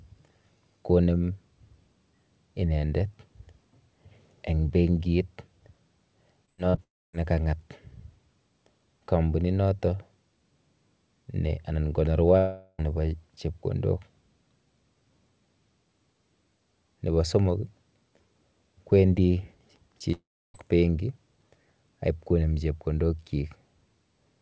konem inendet ih , en bengiit noton nekang'at kampunit noto anan konorwa nebo chebkondok. Nebo somok ih kwendi chichoto. Benkit akpokonem rabinik